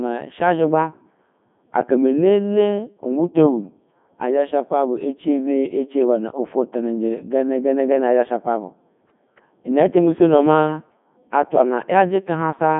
na she azhegba, aka me-elele ungwu to bu e zhe shapa bue ce beye e ce bana ofwo tenenjɛ gɛnɛgɛnɛ ɛɛ the shapa bu ine ete mbisonomaa atwa na iyaje tuhansa